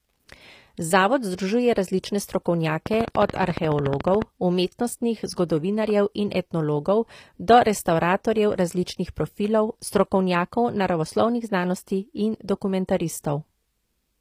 Zavod združuje različne strokovnjake, od arheologov, umetnostnih zgodovinarjev in etnologov do restavratorjev različnih profilov, strokovnjakov naravoslovnih znanosti in dokumentaristov.